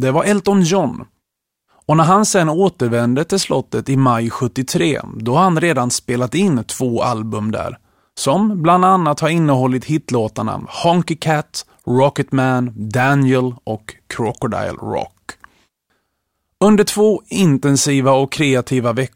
det var Elton John. Och när han sen återvände till slottet i maj 73, då har han redan spelat in två album där. Som bland annat har innehållit hitlåtarna Honky Cat, Rocket Man, Daniel och Crocodile Rock. Under två intensiva och kreativa veckor